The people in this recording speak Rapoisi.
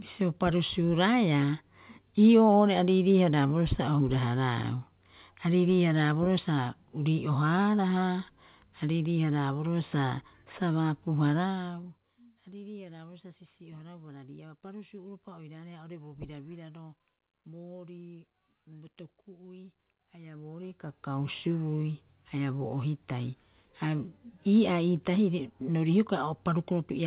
Bisio parusuuraaea, ii'oo oo'ore a riiii- haraboroo sa o huraharaau. A riirii- haraaboroo sa urii'o- haaraha, a riirii- haraaboroo sa sabaapu- haraau, a riirii- haraaboroo sa sisii'o- haraau barariabaa parusuu'uropa oiraareha oo'ore bo birabiraro boorii bo toku'ui haia boorii kakau subui haia bo ohitai. Hab ii'aa ii tahiri rorihukao a o parukoropi'e-